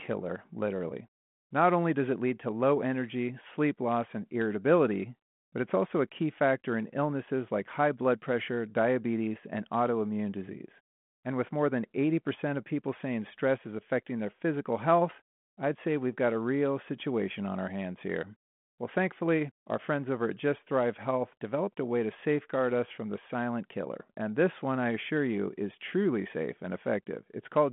killer, literally. Not only does it lead to low energy, sleep loss, and irritability, but it's also a key factor in illnesses like high blood pressure, diabetes, and autoimmune disease. And with more than 80% of people saying stress is affecting their physical health, I'd say we've got a real situation on our hands here. Well, thankfully, our friends over at Just Thrive Health developed a way to safeguard us from the silent killer. And this one, I assure you, is truly safe and effective. It's called